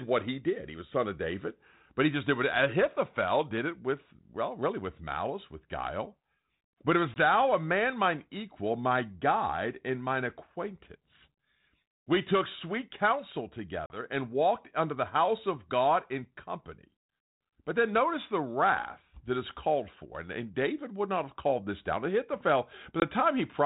what he did. He was son of David, but he just did what Ahithophel did it with, well, really with malice, with guile. But it was thou, a man mine equal, my guide, and mine acquaintance. We took sweet counsel together and walked unto the house of God in company. But then notice the wrath that is called for. And, and, David would not have called this down. Ahithophel, by the time he